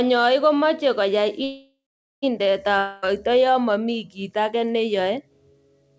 Kanyoik komeche kwai indeet koito ya mami ki age nekeyoi.